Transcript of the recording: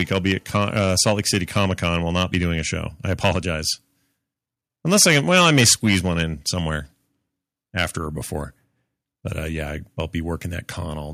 week. I'll be at Con- uh, Salt Lake City Comic Con. Will not be doing a show. I apologize. Unless I can, well, I may squeeze one in somewhere after or before. But uh, yeah, I'll be working that con all